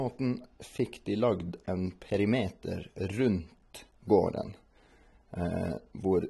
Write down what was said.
måten fikk de lagd en perimeter rundt gården hvor